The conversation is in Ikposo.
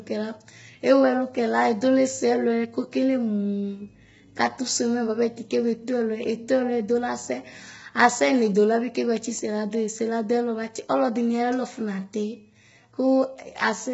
la, ewuɛlulɛ la edo lese ɛluɛ kokele muuu kati semɛ bapɛ kekebe tuɛluɛ etuɛluɛ edula sɛ, asɛ enodolabi kɛbatsi seladu eseladu ɛluɛ batsi ɔlɔdini aɛfɔnati ku